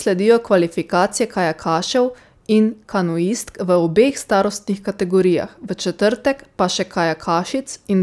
sledijo kvalifikacije kajakašev in kanuistk v obeh starostnih kategorijah, v četrtek pa še kajakašic in